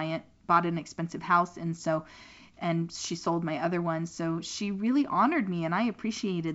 client, bought an expensive house, and so, and she sold my other one. So she really honored me, and I appreciated